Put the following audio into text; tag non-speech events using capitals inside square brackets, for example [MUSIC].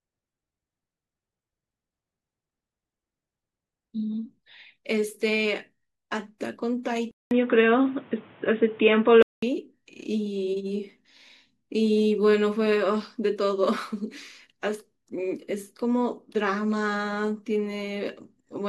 [LAUGHS] Ujú. Este, Attack on Titan, yo creo, es- hace tiempo lo vi y... Y bueno, fue ah, de todo. [LAUGHS] As- mm, Es como drama, tiene, bueno,